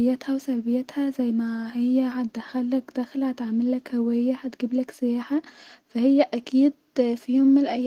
وسلبيتها زي- ما هي هتدخلك دخلك هتعملك هويه هتدخلك سياحه -فا هي اكيد في يوم من الايام